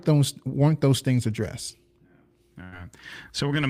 those weren't those things addressed? All right. So we're going to